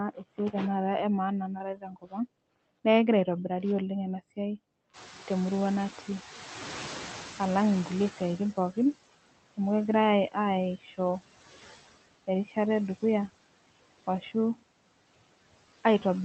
esuai emaana naatae tenkop aang neaku kegira aendelea temurua natii alang nkulie siaitin pookin amu kegiraia aisho erishata edukuya ashu aitobiraki